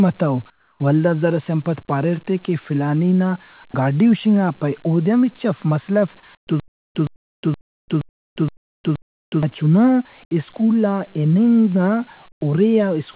متو۔ ولدا زرسے آن پد پاریر تِہ کہ فلانی گاڈی ہُشنگا پائہہ اودے ہم ہچ اف مسلہ اف۔ تو چُنا سکول آ ہننگ نا اُرے آ